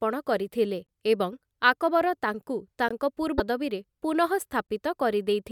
କରିଥିଲେ ଏବଂ ଆକବର ତାଙ୍କୁ ତାଙ୍କ ପୂର୍ବ ପଦବୀରେ ପୁନଃସ୍ଥାପିତ କରିଦେଇଥିଲେ